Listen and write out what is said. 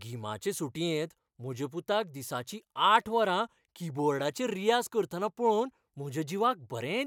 गिमाचे सुटयेंत म्हज्या पुताक दिसाचीं आठ वरां कीबोर्डाचेर रियाज करतना पळोवन म्हज्या जिवाक बरें